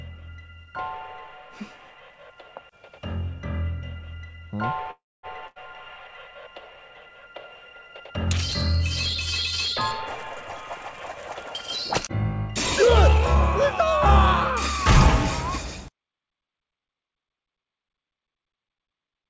ん